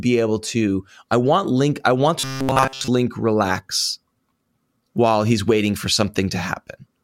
be able to I want Link I want to watch Link relax while he's waiting for something to happen.